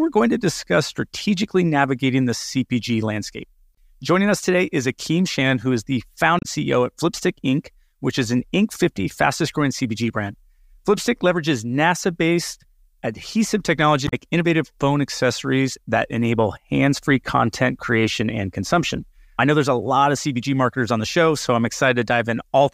we're going to discuss strategically navigating the CPG landscape. Joining us today is Akeem Shan, who is the founder CEO at Flipstik Inc., which is an Inc. 50 fastest growing CPG brand. Flipstik leverages NASA based adhesive technology make innovative phone accessories that enable hands free content creation and consumption. I know there's a lot of CPG marketers on the show, so I'm excited to dive in all